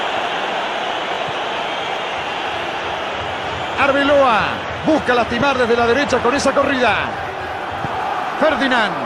Beloa Busca lastimar desde la derecha con esa corrida. Ferdinand